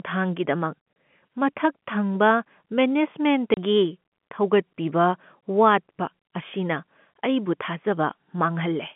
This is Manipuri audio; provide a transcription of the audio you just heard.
ꯈꯣꯡꯊꯥꯡꯒꯤꯗꯃꯛ ꯃꯊꯛ ꯊꯪꯕ ꯃꯦꯅꯦꯖꯃꯦꯟ꯭ꯇꯇꯒꯤ ꯊꯧꯒꯠꯄꯤꯕ ꯋꯥꯠꯄ ꯑꯁꯤꯅ ꯑꯩꯕꯨ ꯊꯥꯖꯕ ꯃꯥꯡꯍꯜꯂꯦ꯫